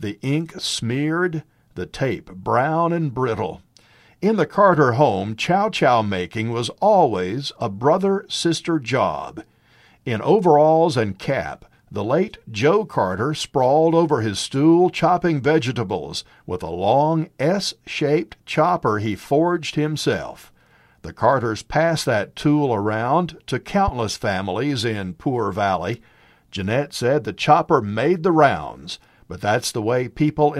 the ink smeared, the tape brown and brittle. In the Carter home, chow chow making was always a brother sister job. In overalls and cap, the late Joe Carter sprawled over his stool chopping vegetables with a long S shaped chopper he forged himself. The Carters passed that tool around to countless families in Poor Valley. Janette said the chopper made the rounds, but that's the way people